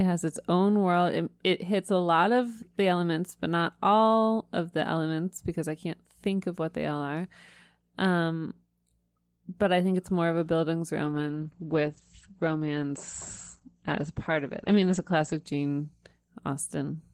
has its own world. It, it hits a lot of the elements, but not all of the elements because I can't think of what they all are. Um but I think it's more of a Bildungsroman with romance as part of it. I mean, it's a classic Jane Austen